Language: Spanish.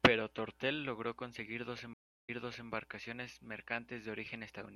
Pero Tortel logró conseguir dos embarcaciones mercantes de origen